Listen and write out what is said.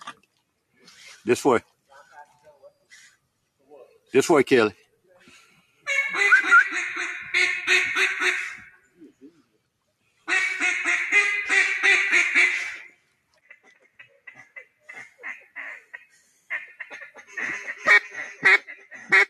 This way. This way, Kelly.